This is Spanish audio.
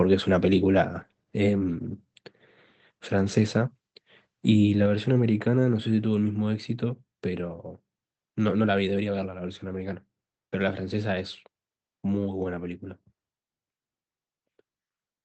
porque es una película em, francesa. Y la versión americana, no sé si tuvo el mismo éxito, pero no, no la vi, debería verla la versión americana. Pero la francesa es muy buena película.